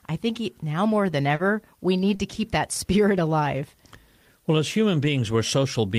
I think now more than ever, we need to keep that spirit alive. Well, as human beings, we're social